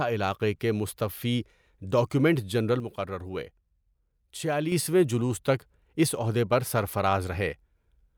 علاقے کے مستوفی ڈاکومنٹ جنرل مقرر ہوئے۔ چھیالیسویں جلوس تک اس عہدہ پر سرفراز رہے۔